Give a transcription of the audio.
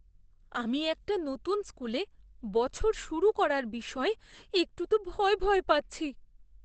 আমি একটা নতুন স্কুলে বছর শুরু করার বিষয়ে একটু তো ভয় ভয় পাচ্ছি।